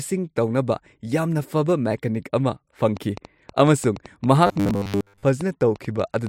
ꯇꯧꯅꯕ ꯌꯥꯝꯅ ꯐꯕ ꯃꯦꯀꯥꯅꯤꯛ ꯑꯃ ꯐꯪꯈꯤ ꯑꯃꯁꯨꯡ ꯃꯍꯥꯛꯅ ꯃꯗꯨ ꯐꯖꯅ ꯇꯧꯈꯤꯕ